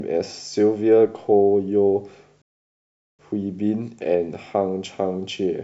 as Sylvia Kho Yeo Hwee Bin and Hang Chang Chieh